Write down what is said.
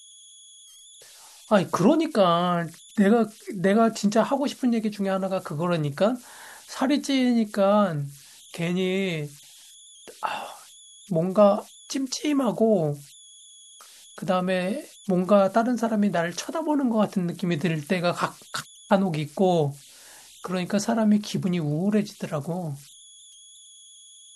아니, 그러니까 내가, 내가 진짜 하고 싶은 얘기 중에 하나가 그거라니까 살이 찌니까 괜히, 아, 뭔가 찜찜하고, 그 다음에 뭔가 다른 사람이 나를 쳐다보는 것 같은 느낌이 들 때가 가, 가- 간혹 있고, 그러니까 사람이 기분이 우울해지더라고.